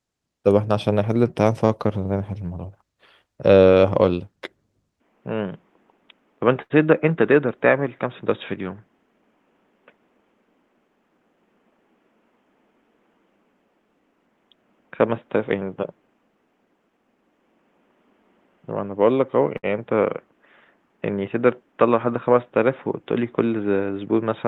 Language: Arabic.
طب احنا عشان نحل تعال نفكر ازاي نحل الموضوع ده أه هقولك مم. طب انت تقدر انت تقدر تعمل كام سندوتش في اليوم؟ خمس تلاف يعني ده ما انا بقولك اهو يعني انت يعني تقدر تطلع لحد 5000 وتقولي كل ز- زبون مثلا ايه